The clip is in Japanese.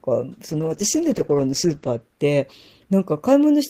かその私住んでた頃のスーパーってなんか買い物し